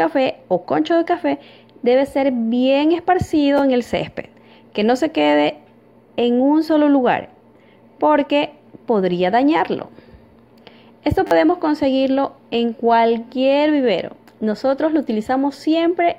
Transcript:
café o concho de café debe ser bien esparcido en el césped, que no se quede en un solo lugar, porque podría dañarlo. Esto podemos conseguirlo en cualquier vivero. Nosotros lo utilizamos siempre,